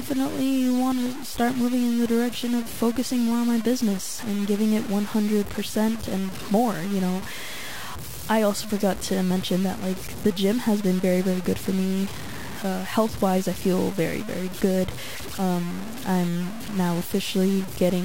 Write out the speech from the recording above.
definitely want to start moving in the direction of focusing more on my business and giving it 100% and more, you know. I also forgot to mention that, like, the gym has been very, very good for me. Uh, health wise, I feel very, very good. Um, I'm now officially getting